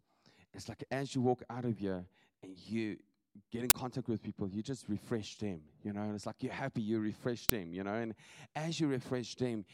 it's like as you walk out of here and you get in contact with people, you just refresh them, you know, and it's like you're happy, you refresh them, you know, and as you refresh them,